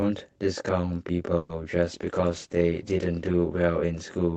don't discount people just because they didn't do well in school